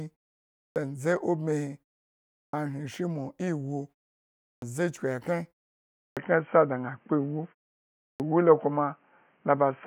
ndzhendze ubmihi moahyen ishri mo ewu aze chuku ekhren, ekhen sa da ñaa kpo ewu, ewu kuma la ba